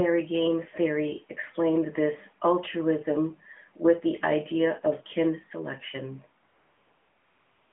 game theory explains this altruism with the idea of kin selection.